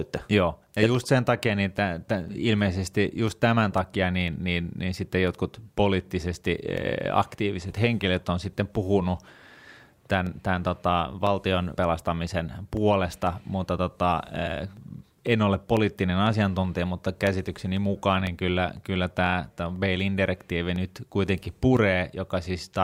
sitten. Joo, ja Et... just sen takia, niin tä, tä, ilmeisesti just tämän takia, niin, niin, niin sitten jotkut poliittisesti eh, aktiiviset henkilöt on sitten puhunut tämän, tämän tota, valtion pelastamisen puolesta, mutta tota, eh, en ole poliittinen asiantuntija, mutta käsitykseni mukaan niin kyllä, kyllä tämä, tämä Bailin direktiivi nyt kuitenkin puree, joka siis